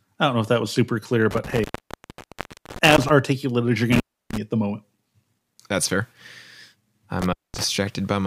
I don't know if that was super clear, articulate as you're going me at the moment. That's fair. I'm distracted by